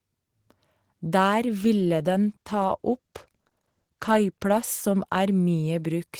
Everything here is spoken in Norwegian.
Der ville den ta opp kaiplass som er mye brukt.